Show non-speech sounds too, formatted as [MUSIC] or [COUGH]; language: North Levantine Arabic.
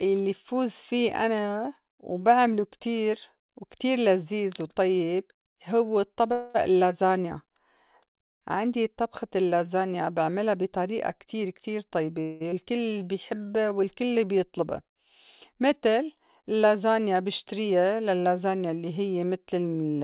يلّي بفوز في أنا وبعملو كتير وكتير لزيز وطيّب هوّ الطبئ الازانيا. عندي طبخة اللّزانيا بعملا بي طريئة كتير كتير طيبة والكل بي حبّا والكل بيطلبا. [NOISE] متل الازانيا بِشتريّا لللّازانيا الّي هيّ متل ال-